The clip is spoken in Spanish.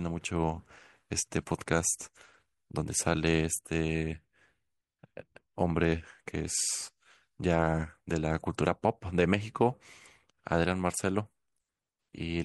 mucho este podcast donde sale este hombre que es ya de la cultura pop de México, Adrián Marcelo y